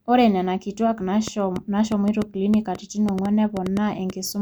ore nena kituaak naashomoita clinic katitin ong'wan nepona enaa enkisuma